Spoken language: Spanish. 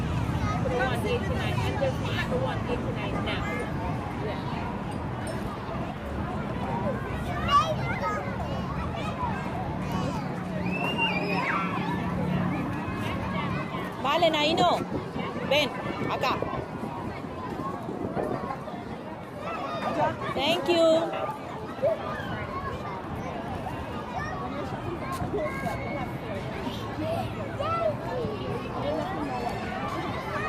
ahí no. Ven, acá. Thank you.